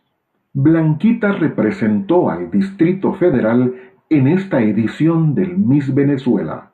Blanquita representó al Distrito Federal en esta edición del Miss Venezuela.